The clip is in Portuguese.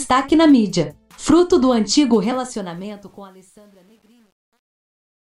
destaque na mídia. Fruto do antigo relacionamento com Alessandra Negrini, Antônio decidiu